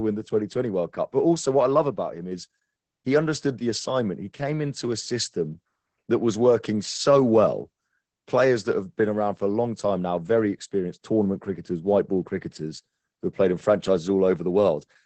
win the 2020 World Cup. But also, what I love about him is, he understood the assignment. He came into a system that was working so well. Players that have been around for a long time now, very experienced tournament cricketers, white ball cricketers who have played in franchises all over the world.